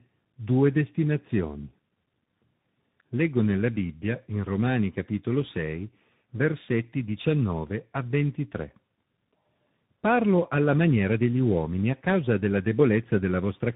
due destinazioni. Leggo nella Bibbia, in Romani capitolo 6, versetti 19 a 23. Parlo alla maniera degli uomini a causa della debolezza della vostra